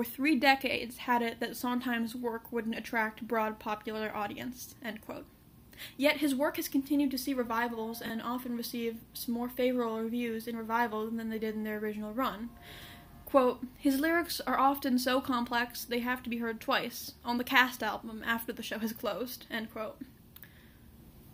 three decades had it that Sondheim's work wouldn't attract broad popular audience, end quote. Yet his work has continued to see revivals and often receive more favorable reviews in revivals than they did in their original run. Quote, his lyrics are often so complex they have to be heard twice, on the cast album after the show has closed, end quote.